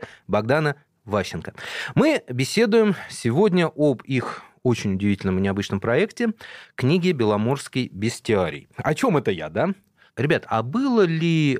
Богдана Ващенко. Мы беседуем сегодня об их очень удивительном и необычном проекте книги «Беломорский бестиарий». О чем это я, да? Ребят, а было ли э,